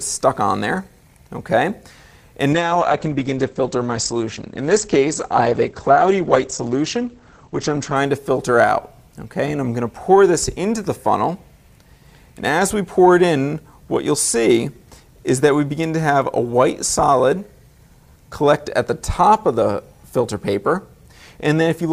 it's stuck on there. Okay? And now I can begin to filter my solution. In this case, I have a cloudy white solution, which I'm trying to filter out. Okay? And I'm going to pour this into the funnel. And as we pour it in, what you'll see is that we begin to have a white solid collect at the top of the filter paper, and then if you